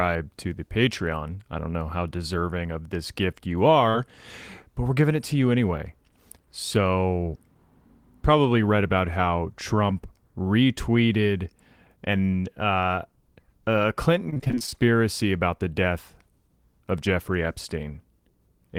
to the Patreon. I don't know how deserving of this gift you are, but we're giving it to you anyway. So, probably read about how Trump retweeted and uh, a Clinton conspiracy about the death of Jeffrey Epstein. A